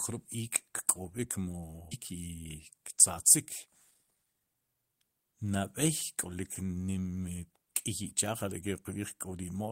jrub'iik' kk'ob'ik mu i ktzatzik, nab'ey k'olik nim k'iy ichaaj are'kri' qb'iij k'o re imo't